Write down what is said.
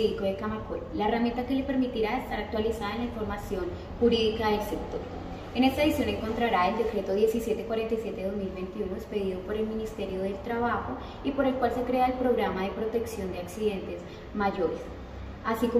Jurídico de Camacol, la herramienta que le permitirá estar actualizada en la información jurídica del sector. En esta edición encontrará el decreto 1747-2021 expedido por el Ministerio del Trabajo y por el cual se crea el Programa de Protección de Accidentes Mayores, así como